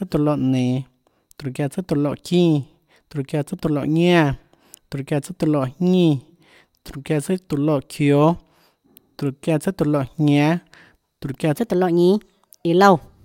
tsùâ tóå loè nenå. tróhå çiáã tsùâ tóå loè çínã. tróhå çiáã tsùâ tóå loè ñánã, tróhå çiáã tsùâ tóå loè jñínã, tróhå çiáã tsùâ tóå loè çióâ. tróhå çiáã tsùâ tóå loè jñánâ. tróhå çiáã tsùâ tóå loè ñínâ, iã loúã,